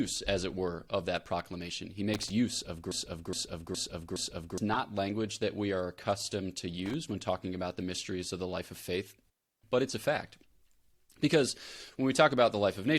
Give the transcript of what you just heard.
use, as it were, of that proclamation. He makes use of not language that we are accustomed to use when talking about the mysteries of the life of faith, but it's a fact. Because when we talk about the life of nature,